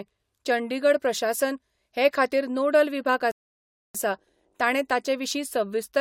चंडीगढ प्रशासन, हे खातीर नोडल विभाग आसा, ताणें ताचे विशीं सविस्तर